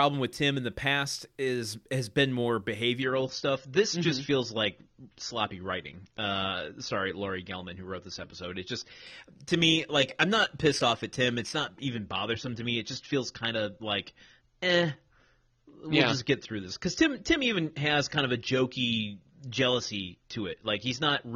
problem with Tim in the past is has been more behavioral stuff. This mm-hmm. just feels like sloppy writing. Uh, sorry, Laurie Gelman, who wrote this episode. It's just to me like I'm not pissed off at Tim. It's not even bothersome to me. It just feels kind of like, eh. We'll yeah. just get through this because Tim Tim even has kind of a jokey jealousy to it. Like he's not